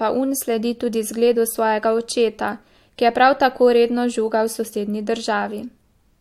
pa Un sledi tudi zgledu svojega očeta, ki je prav tako redno žugal sosednji državi.